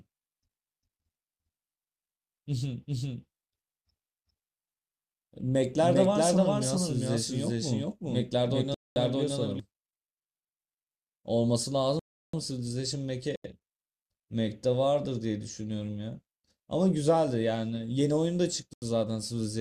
Mac'lerde var sanırım ya Civilization yok mu? Mac'lerde oynanabiliyor sanırım. Olması lazım Civilization Mac'e Mac'te vardır diye düşünüyorum ya. Ama güzeldi yani. Yeni oyun da çıktı zaten